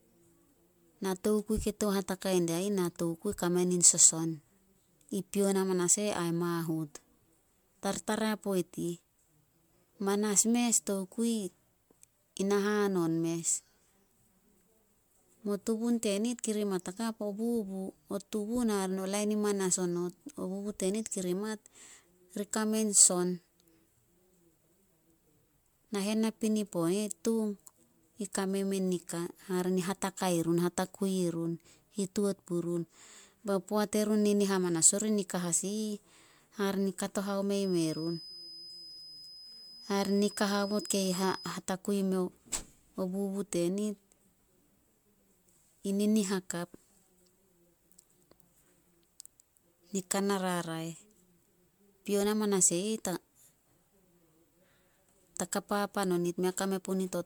Na tokui ke tou hatakai dia ih kame nin soson, i pion amanas e ih ai mahut. Tartara poit ih, manas mes tokui i na hanon mes, mo tubun tenit kiri mat hakap, o bubu. O tubun hare no lain i manas o not. O bubu tenit kiri mat, ri kamei son. Nahen na pinipo eh, Tung i kame mei nika hare ni hatakui i run hituot purun, ba poat erun ninih hamanas orih, nika as ih hare haome ime run. Hare ne nika haobot kei ha- hatakui imeo bubu tenit i ninih hakap, nika na raraeh. Pion amanas e ih ta- ta ka papan onit, mea kame punit o